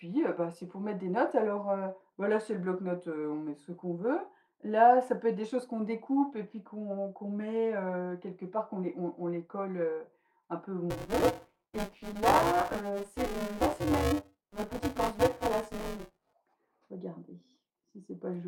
puis euh, bah, c'est pour mettre des notes. Alors voilà, euh, bah, c'est le bloc-notes, euh, on met ce qu'on veut. Là, ça peut être des choses qu'on découpe et puis qu'on met quelque part, qu'on les, on, colle un peu où on veut. Et puis là, c'est la semaine. Votre petit pense-bête pour la semaine. Regardez, si c'est pas